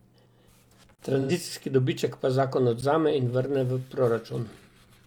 Tranzicijski dobiček pa zakon odvzame in vrne v proračun.